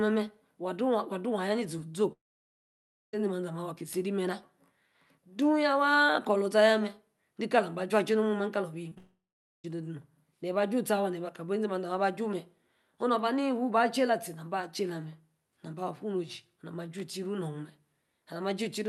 meh-meh. adu ayah. ni zī ozoh-okpo eȝey mande amah alimeh. alah adu-ayah mme. waa adu ayah nami. ízeȝee boh-okpo ameh bah. jīey graamh nomah. bí-jrey de-ben-deh nomah kala aami ayor mme. nn-bah zoh-okpo yah. mah zoh-okpo nom-memeh wa-ah adu ayah. ní-ízana. īzi ozoh-okpo nom namī îsi ezee mande ame akí sírî lami. aj̄u-j́iê no-omu-mu. kami gee meh namí bí. ezin mande ameh. aba-aju meh. maha ni ìbu bah ahe-hah tie. nami ache-lah. nami ah. wooh no-oji. nami-mah aj́u tie yīrru nomeh. alah mah aj́u-tíe yirru